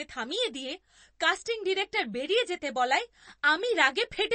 থামিয়ে দিয়ে casting director বেরিয়ে যেতে বলায় আমি রাগে ফেটে